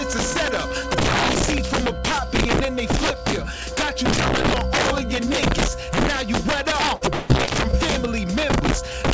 a setup. The poppy oh. seeds from a poppy and then they flip ya. Got you telling on all of your niggas, and now you wet off The bullet from family members